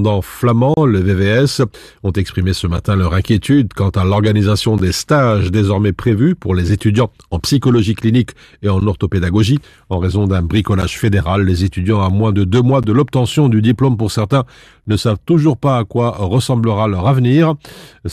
flamand, le VVS, ont exprimé ce matin leur inquiétude quant à l'organisation des stages désormais prévus pour les étudiants en psychologie clinique et en orthopédagogie. En raison d'un bricolage fédéral, les étudiants à moins de deux mois de l'obtention du diplôme pour certains ne savent toujours pas à quoi ressemblera leur avenir.